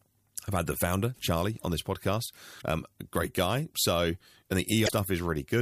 I've had the founder, Charlie, on this podcast. Um, great guy. So, and the EO stuff is really good.